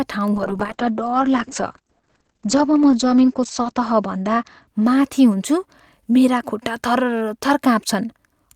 ठाउँहरूबाट डर लाग्छ। जब म जमिनको सतहभन्दा माथि हुन्छु मेरा खुट्टा थरथर काँप्छन्